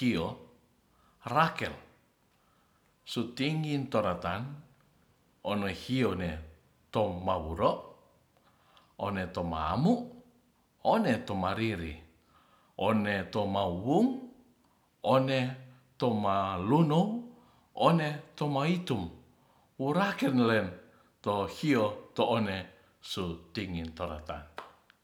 hio rakel su tinggi toratan one hio ne to mawuro one to mamu one to mariri one to mawung one tomalonglong one to maito orakel lem to hio to one su tinggi toratan